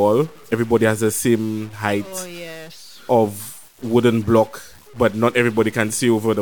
wall. Everybody has the same height oh, yes. of wooden block, but not everybody can see over the